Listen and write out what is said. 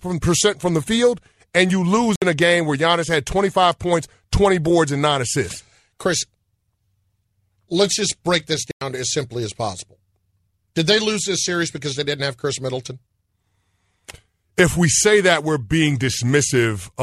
36% from the field and you lose in a game where Giannis had 25 points, 20 boards, and nine assists. Chris, let's just break this down as simply as possible. Did they lose this series because they didn't have Khris Middleton? If we say that, we're being dismissive